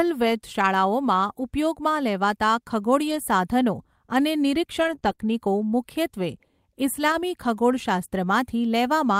વેધશાળાઓમાં ઉપયોગમાં લેવાતા ખગોળીય સાધનો અને નિરીક્ષણ તકનીકો મુખ્યત્વે ઇસ્લામી ખગોળશાસ્ત્રમાંથી લેવામાં